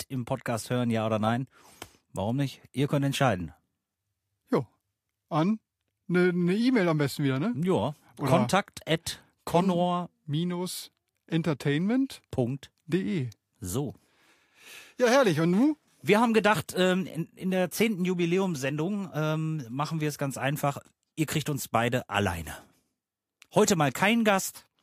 im Podcast hören, ja oder nein? Warum nicht? Ihr könnt entscheiden. Jo. An eine ne E-Mail am besten wieder, ne? Ja. Kontakt at conor-entertainment.de. E. So. Ja, herrlich. Und nun? Wir haben gedacht, ähm, in der 10. Jubiläumssendung ähm, machen wir es ganz einfach. Ihr kriegt uns beide alleine. Heute mal kein Gast.